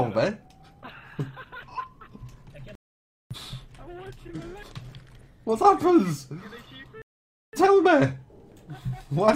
me. what happens? tell me? Why do